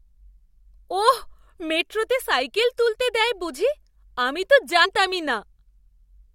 ওহ! মেট্রোতে সাইকেল তুলতে দেয় বুঝি। আমি তো জানতামই না।